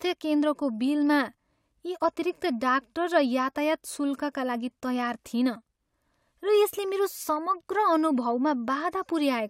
केन्द्रको बिलमा यी अतिरिक्त डाक्टर र यातायात शुल्कका लागि तयार थिइनँ, र यसले मेरो समग्र अनुभवमा बाधा पुऱ्याएको